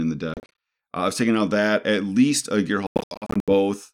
in the deck. Uh, I was taking out that at least a Gear Hulk, often both.